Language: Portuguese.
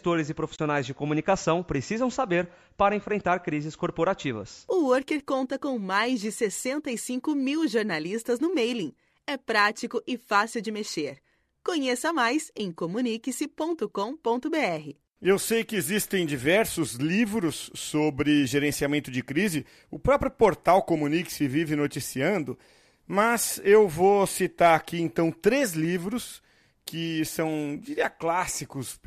gestores e profissionais de comunicação precisam saber para enfrentar crises corporativas. O Worker conta com mais de 65 mil jornalistas no mailing. É prático e fácil de mexer. Conheça mais em comunique-se.com.br. Eu sei que existem diversos livros sobre gerenciamento de crise, o próprio portal Comunique-se vive noticiando, mas eu vou citar aqui então três livros que são, diria, clássicos,